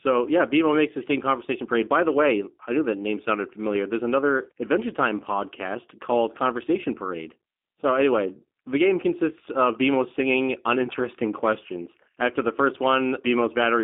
So yeah, BMO makes this game Conversation Parade. By the way, I knew that name sounded familiar. There's another Adventure Time podcast called Conversation Parade. So anyway, the game consists of BMO singing uninteresting questions. After the first one, BMO's battery